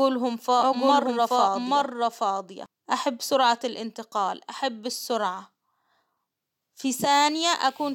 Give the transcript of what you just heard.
عجولهم فا مرة فاضية، أحب سرعة الإنتقال، أحب السرعة، في ثانية أكون